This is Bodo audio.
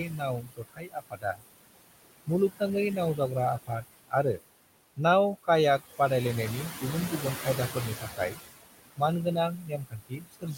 नाव जथाय आफादा मुलुगनाङै नाव जावग्रा आफाद आरो नाव-कायाक बादायलायनायनि गुबुन गुबुन आयदाफोरनि थाखाय मानगोनां नेमखान्थि सोरजियो।